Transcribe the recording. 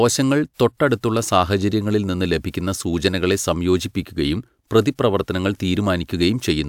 കോശങ്ങൾ തൊട്ടടുത്തുള്ള സാഹചര്യങ്ങളിൽനിന്ന് ലഭിക്കുന്ന സൂചനകളെ സംയോജിപ്പിക്കുകയും പ്രതിപ്രവർത്തനങ്ങൾ തീരുമാനിക്കുകയും ചെയ്യുന്നു.